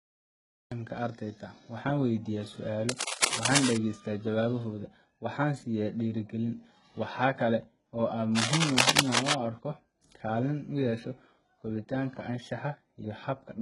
fahamka ardayda waxaan weydiiyaa su’aalo, waxaan dhagaystaa jawaabahooda, waxaana siiya dhiirrigelin. Waxaa kale oo aan muhiim u arkaa in aan kaalin ku yeesho kobcinta anshaxa iyo